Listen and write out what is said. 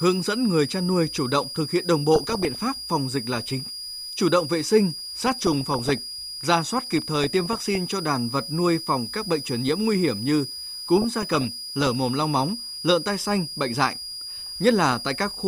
hướng dẫn người chăn nuôi chủ động thực hiện đồng bộ các biện pháp phòng dịch là chính, chủ động vệ sinh, sát trùng phòng dịch, ra soát kịp thời tiêm vaccine cho đàn vật nuôi phòng các bệnh truyền nhiễm nguy hiểm như cúm gia cầm, lở mồm long móng, lợn tai xanh, bệnh dại, nhất là tại các khu